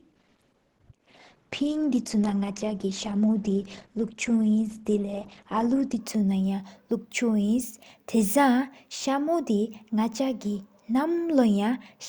ལུས་ཚོ་མའི་སློབ་སར་སཏོག་བཀྲ་ཤིས་སཀོ་ས་དགའ་དཀའ་བག་ཨིན། སུ་ས་ལའི་རོལ་པོ་སེམས་ས་རིི།